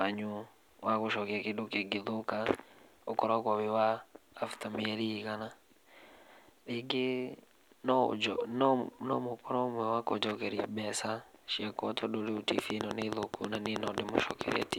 wanyu wa gũcokia kĩndũ kĩngĩthũka ũkoragũo wĩ wa after mĩeri ĩigana. Rĩngĩ noũnjokerie nomũkorwo mwĩwakũnjokeria mbeca ciakũa tondũ rĩu TV ĩno nĩ thũku, na niĩ nondĩmũcokerie